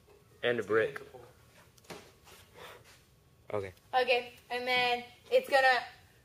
And a brick. Okay. Okay, and then it's gonna